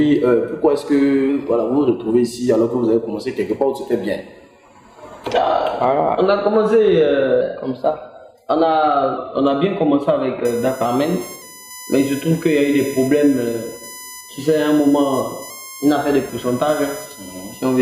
euh, pourquoi est-ce que voilà, vous vous retrouvez ici alors que vous avez commencé quelque part où c'était bien ah, On a commencé euh, comme ça. On a, on a bien commencé avec euh, Dakarmen, mais je trouve qu'il y a eu des problèmes. Euh, tu sais, un moment, c'est une affaire de pourcentage. Mm-hmm. Si on veut